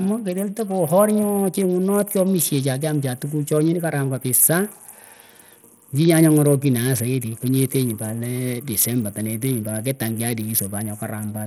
ngoh harr nyon chenguneteh kyomishechah kyem chah tukuchah nyinih karam kabisa yiyon nyoh ngorokchinanah saidi nyetenyih pat leh december tenetenyih pat ketang chaneh ukisoh nyoh karam pat